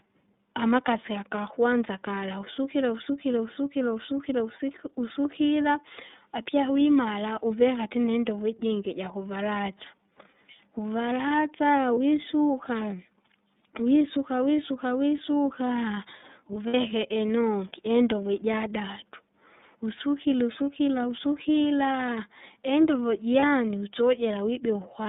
Amakasi akakwanza kala usukire usukire usukiri usukire usiki- usukira, apya wimara uveka tena indovo ijingi jakuvalaza. Uvalaza wisuka, wisuka wisuka wisuka, uveke inongi indovo ijadatu, usukire usukira usukira, endovo jiani usujira wibia